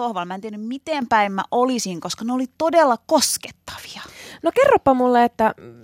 sohvalla. Mä en tiedä, miten päin mä olisin, koska ne oli todella koskettavia. No kerropa mulle, että mm,